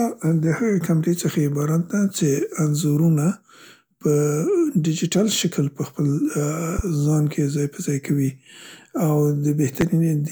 د هغې کمرې څخه عبارت ده څې انځورونه په ډیجیټل شکل په خپل ،ا، ځان کې ځای په ځای کوي او د بهترنې،